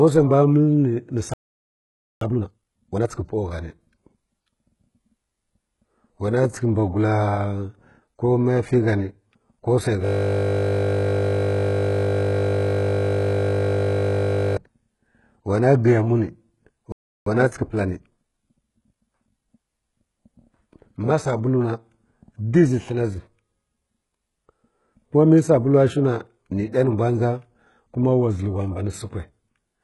wsai mbaw inəl ni sabulu na wana tsəkə pwa gha ni wa na tsəkə mbugula ko maya ti gha ni ko wsai gha wana gi yamu ni wa na tsəkə pla ni ma sabulu na dizi ha na zi ko mə sabuluwa shiw na ni nɗa ni mbw dʒa kuma ira zilhuwa mbani sə pwə